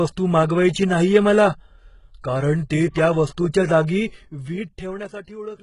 मागवायची नाहीये मला, कारण ते त्या वस्तूच्या जागी वीट ठेवण्यासाठी ओळखले